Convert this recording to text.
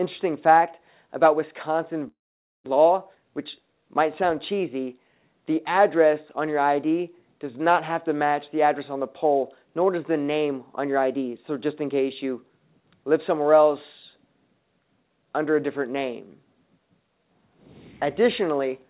interesting fact about Wisconsin law, which might sound cheesy, the address on your ID does not have to match the address on the poll, nor does the name on your ID. So, just in case you live somewhere else under a different name. Additionally,